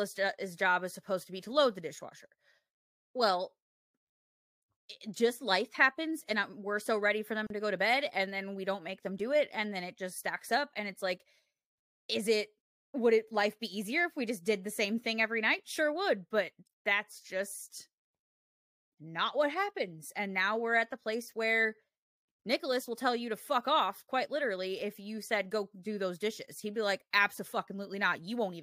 Nicholas's uh, job is supposed to be to load the dishwasher. Well, just life happens and I'm, um, we're so ready for them to go to bed and then we don't make them do it and then it just stacks up and it's like is it would it life be easier if we just did the same thing every night? Sure would, but that's just not what happens. And now we're at the place where Nicholas will tell you to fuck off, quite literally, if you said go do those dishes. He'd be like, absolutely not. You won't